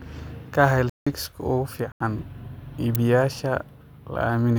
Ka hel chicks ugu fiican iibiyeyaasha la aamini